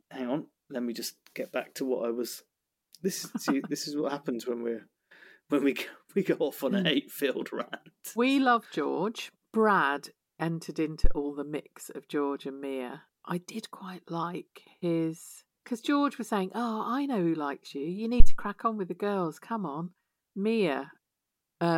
hang on, let me just get back to what I was. This see, this is what happens when we're when we we go off on an hmm. eight field rant. We love George. Brad entered into all the mix of George and Mia. I did quite like his because George was saying, "Oh, I know who likes you. You need to crack on with the girls. Come on, Mia.